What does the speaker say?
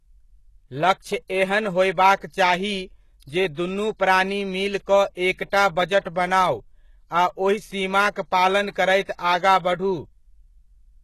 लक्ष्य ऐहन होयबाक चाही जे दुनु प्राणी मिल कऽ एकटा बजट बनाउ आ ओहि सीमाक पालन करैत आगा बढु।